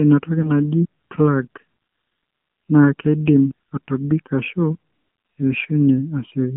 ina toki naji"plug" na kedim atobik ashu eishunye asioki,